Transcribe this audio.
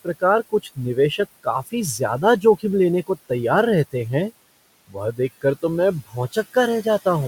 प्रकार कुछ निवेशक काफी ज्यादा जोखिम लेने को तैयार रहते है, वह देख कर तो मैं भौंचक्का रह जाता हूँ।